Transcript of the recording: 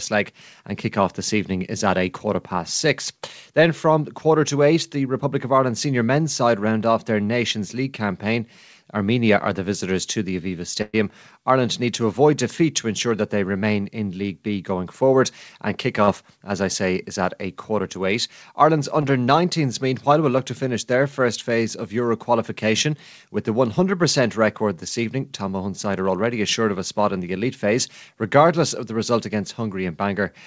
leg, and kickoff this evening is at a quarter past six. Then from quarter to eight, the Republic of Ireland senior men's side round off their Nations League campaign. Armenia are the visitors to the Aviva Stadium. Ireland need to avoid defeat to ensure that they remain in League B going forward. And kick-off, as I say, is at a quarter to eight. Ireland's under 19s, meanwhile, will look to finish their first phase of Euro qualification with the 100% record this evening. Tom Mahon's side are already assured of a spot in the elite phase, regardless of the result against Hungary and Bangor.